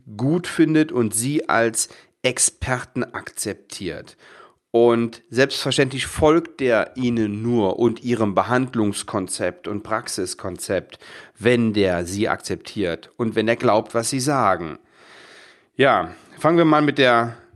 gut findet und sie als Experten akzeptiert. Und selbstverständlich folgt der ihnen nur und ihrem Behandlungskonzept und Praxiskonzept, wenn der sie akzeptiert und wenn er glaubt, was sie sagen. Ja, fangen wir mal mit der,